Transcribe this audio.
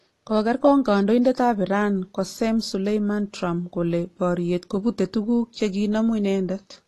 Kokergon kandoindet ab Iran Quassem Soleimani Trump kole boryet kopute tuguk chekinomu inendet